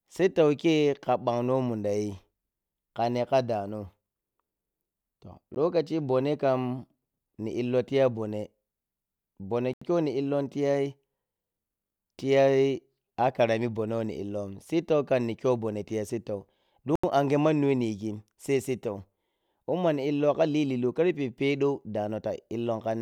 sittaw kyeyi ka ɓangno wo munda yi kha neh kha dan o toh lokachi ɓonne kam ni illow ti ya bonne, bonne kyeyi ni illow tiyayi-tiyayi a karami baneh wo ni illown tiyayim, sittaw kham ni kyow boneh tiya sittaw don angha manni wewoniyighim sei sittaw, imma hi illow kha lillilu karpe pedow dano ta illown kha